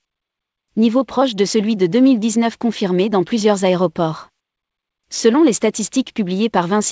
Niveau proche de celui de 2019 confirmé dans plusieurs aéroports. Selon les statistiques publiées par Vinci